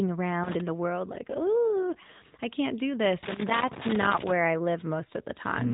around in the world like oh i can't do this and that's not where i live most of the time